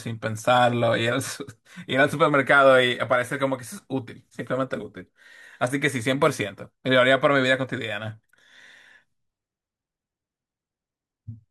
sin pensarlo, ir al, su- ir al supermercado y aparecer como que eso es útil, simplemente útil. Así que sí, 100%. Y lo haría por mi vida cotidiana.